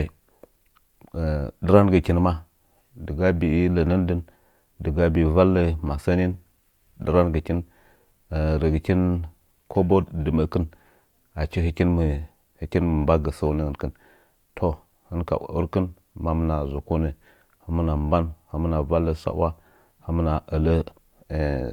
dɨragikin ma dɨga bi i lənəndɨn dɨga bi'i vallə ma sənin dɨrangɨkin rəgɨkin kabo dɨn achi hɨkin mɨ ba gə səunə ngnkɨn toh hɨn ka ərkɨn mamna zəkonə hɨmna ban hɨmna vallə sa'wa himna ələ